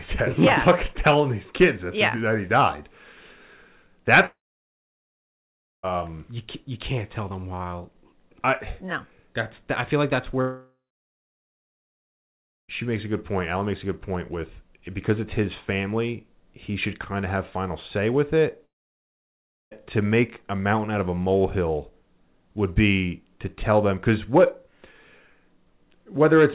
says. Yeah. I'm fucking telling these kids that, yeah. that he died. That's um, you you can't tell them while I no that's I feel like that's worst makes a good point. Alan makes a good point with because it's his family, he should kind of have final say with it. that to make a mountain out of a molehill would be to tell them because what whether it's